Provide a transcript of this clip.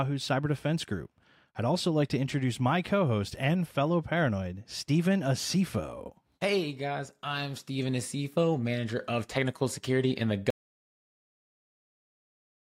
Yahoo's Cyber Defense Group. I'd also like to introduce my co host and fellow paranoid, Steven Asifo. Hey guys, I'm Steven Asifo, manager of technical security in the